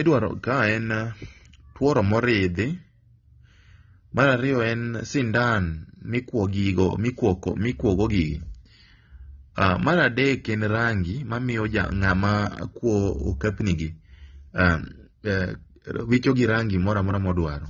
midwaro kae en tuoro moridhi,. Mar ariyo en sindan mikuo go gino. Mar adek en rangi mamiyo ng'ama kuoyo okep nigi wichogi rangi moro amora modwaro.